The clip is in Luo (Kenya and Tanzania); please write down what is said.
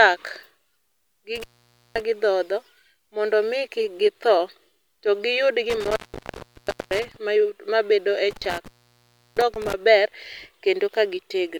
chak gi gidhodho mondo mi kik githo, to giyud mabedo e maber kendo ka gitegno